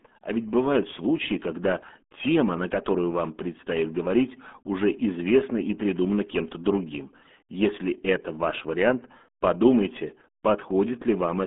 А ведь бывают случаи, когда тема, на которую вам предстоит говорить, уже известна и придумана кем-то другим. Если это ваш вариант, подумайте, подходит ли вам